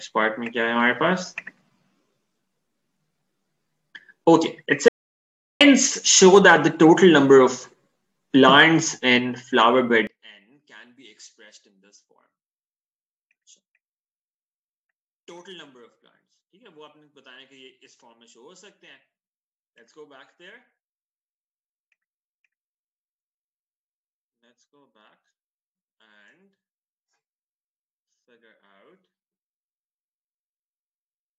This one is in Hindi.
part में क्या है हमारे पास? Okay, it hence show that the total number of plants in flower bed n can be expressed in this form. Total number of plants. ठीक वो आपने बताया कि ये इस फॉर्म में शो सकते हैं. Let's go back there. let's go back and figure out